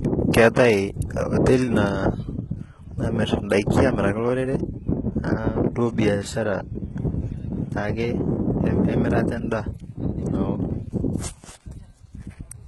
keeta oteli namir indaikin amiraki olorere aataduo biashara taa ake emirata endaa